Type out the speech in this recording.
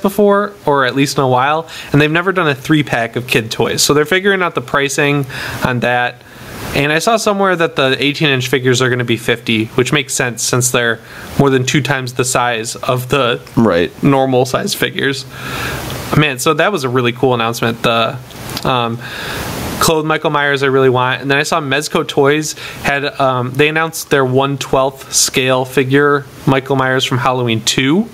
before, or at least in a while. And they've never done a three pack of kid toys. So they're figuring out the pricing on that. And I saw somewhere that the 18 inch figures are going to be 50, which makes sense since they're more than two times the size of the right normal size figures. Man, so that was a really cool announcement. The um, clothed Michael Myers I really want. And then I saw Mezco Toys had um, they announced their one twelfth scale figure Michael Myers from Halloween two,